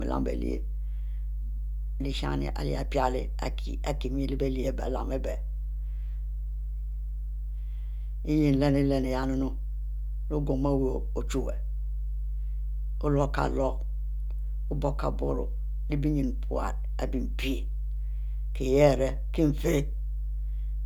lam bie lyieh abie ishini leh lpiele akii kie mie lehbie lyieh ari bie alam-lam abieh lhieh nlimi-limu lhieh munue leh ogomu iwu ochuwue ori oloro kie loro, ari bui kieburo leh beynne pute, kie hiehari kie mie nfieh,